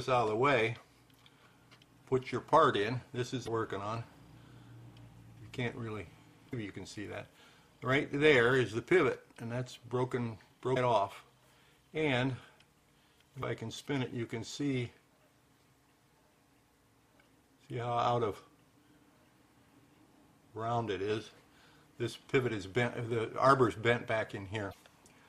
this out of the way put your part in this is working on you can't really maybe you can see that right there is the pivot and that's broken broken off and I can spin it you can see see how out of round it is this pivot is bent, the arbor is bent back in here.